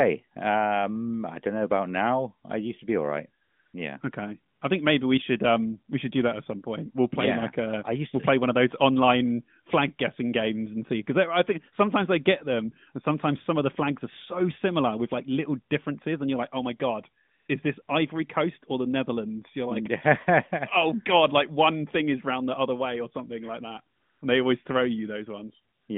okay. Um, I don't know about now. I used to be all right. Yeah. Okay. I think maybe we should um we should do that at some point. We'll play yeah. like a I used we'll play one of those online flag guessing games and see because I think sometimes they get them and sometimes some of the flags are so similar with like little differences and you're like oh my god is this Ivory Coast or the Netherlands? You're like oh god like one thing is round the other way or something like that and they always throw you those ones.